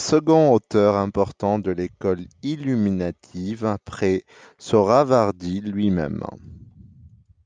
second auteur important de l'école illuminative après Sohrawardi lui-même.